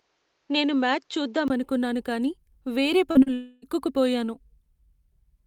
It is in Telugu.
నేను మ్యాచ్ చూద్దామనుకున్నాను కానీ వేరే పనుల్లో చిక్కుకు పోయాను.